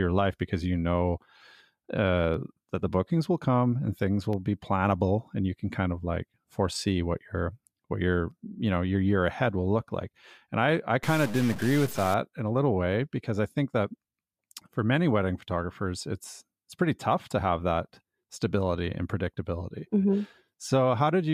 your life because you know uh, that the bookings will come and things will be plannable and you can kind of like foresee what your what your you know your year ahead will look like and i i kind of didn't agree with that in a little way because i think that for many wedding photographers it's it's pretty tough to have that stability and predictability mm-hmm. so how did